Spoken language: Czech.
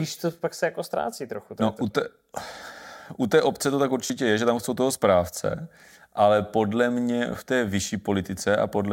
víš, to pak se jako ztrácí trochu. No, u te u té obce to tak určitě je, že tam jsou toho správce, ale podle mě v té vyšší politice a podle